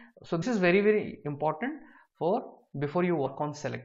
so this is very very important for before you work on